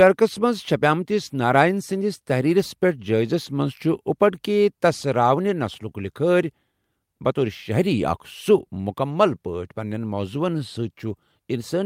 یارکس منز چھپیمتِس ناراین سندِس تحریرس پیٹھ جٲیزس منز ، چھُ اُپڈکے تس راووٕنہِ نسلُک لِکھٲرۍ، بطور شہری، اکھ یُس مُکمل پٲٹھۍ پننین موضوعن سۭتۍ چھُ تہٕ اِنسٲنِیت